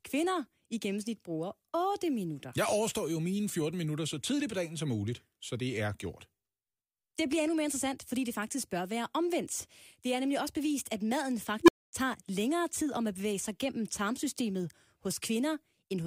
kvinder i gennemsnit bruger 8 minutter. Jeg overstår jo mine 14 minutter så tidligt på dagen som muligt, så det er gjort. Det bliver endnu mere interessant, fordi det faktisk bør være omvendt. Det er nemlig også bevist, at maden faktisk tager længere tid om at bevæge sig gennem tarmsystemet hos kvinder end